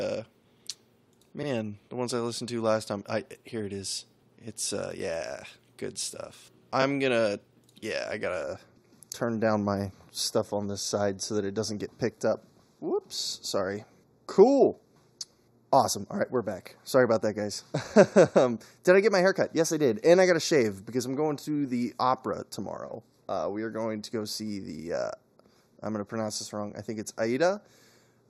uh, man, the ones I listened to last time. I here it is. It's uh, yeah, good stuff. I'm gonna yeah, I gotta turn down my stuff on this side so that it doesn't get picked up. Whoops, sorry. Cool. Awesome. All right, we're back. Sorry about that, guys. um, did I get my haircut? Yes, I did. And I got a shave because I'm going to the opera tomorrow. Uh, we are going to go see the, uh, I'm going to pronounce this wrong. I think it's Aida.